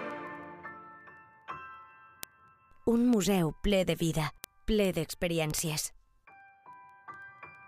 Un museu ple de vida, ple d'experiències.